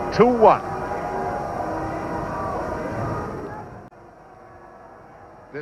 2-1. This